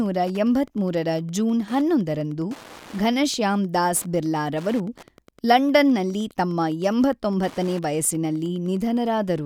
ಎಂಬತ್ತ್ಮೂರರ June ಹನ್ನೊಂದರಂದು ಘನಶ್ಯಾಮ್ ದಾಸ್ ಬಿರ್ಲಾರವರು ಲಂಡನ್‌ನಲ್ಲಿ ತಮ್ಮ ಎಂಬತ್ತೊಂಬತ್ತನೇ ವಯಸ್ಸಿನಲ್ಲಿ ನಿಧನರಾದರು.